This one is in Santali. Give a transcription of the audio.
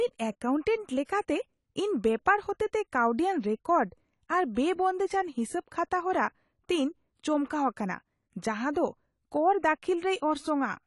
ᱢᱤᱫ ᱮᱠᱟᱣᱩᱱᱴᱮᱱᱴ ᱞᱮᱠᱟᱛᱮ, ᱤᱧ ᱵᱮᱯᱟᱨ ᱦᱚᱛᱮᱛᱮ ᱠᱟᱣᱰᱤᱭᱟᱱ ᱨᱮᱠᱚᱨᱰ ᱟᱨ ᱵᱮᱼᱵᱚᱱᱫᱮᱡᱟᱱ ᱦᱤᱥᱟᱹᱵᱼᱠᱷᱟᱛᱟ ᱦᱚᱨᱟ ᱛᱮᱧ ᱪᱚᱢᱠᱟᱣ ᱟᱠᱟᱱᱟ ᱡᱟᱦᱟᱸᱫᱚ ᱠᱚᱨ ᱫᱟᱹᱠᱷᱤᱞ ᱨᱮᱭ ᱚᱨᱥᱚᱝᱼᱟ ᱾